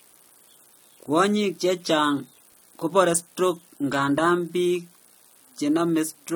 Kwonyik chechang kobore stroke ingandan biik chenome stroke